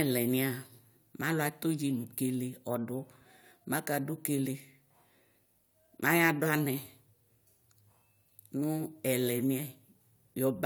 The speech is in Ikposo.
nɛlɛnia malʋ atodzi nʋ kele ɔdʋ makadʋ kele mayadʋ anɛ nʋ ɛlɛniɛ yɔba